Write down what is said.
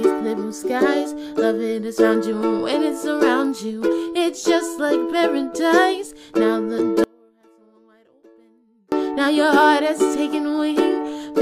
these blue skies. Love it is around you when it's around you. It's just like paradise. Now the door. Now your heart has taken wing.